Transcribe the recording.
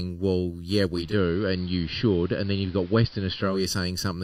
well, yeah, we do, and you should. And then you've got Western Australia saying something